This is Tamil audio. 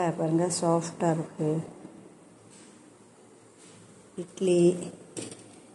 பாருங்க சாஃப்டாக இருக்குது இட்லி